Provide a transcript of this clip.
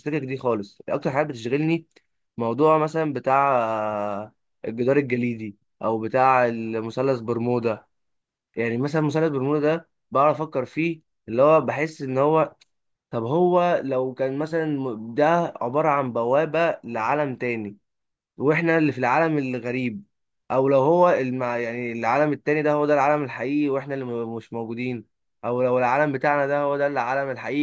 السكك دي خالص إيه اكتر حاجات بتشغلني موضوع مثلا بتاع آه، الجدار الجليدي او بتاع المثلث برمودا يعني مثلا مثلث برمودا ده بعرف افكر فيه اللي هو بحس ان هو طب هو لو كان مثلا م- ده عباره عن بوابه لعالم تاني واحنا اللي في العالم الغريب او لو هو المع... يعني العالم التاني ده هو ده العالم الحقيقي واحنا اللي م- مش موجودين او لو العالم بتاعنا ده هو ده العالم الحقيقي